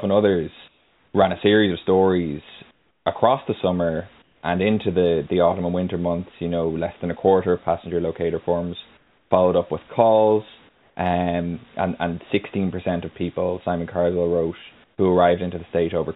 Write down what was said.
and others ran a series of stories across the summer and into the the autumn and winter months. You know, less than a quarter of passenger locator forms followed up with calls. Um, and and sixteen percent of people Simon Carswell wrote who arrived into the state over